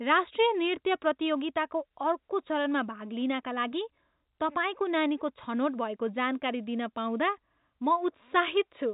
राष्ट्रिय नृत्य प्रतियोगिताको अर्को चरणमा भाग लिनाका लागि तपाईँको नानीको छनोट भएको जानकारी दिन पाउँदा म उत्साहित छु।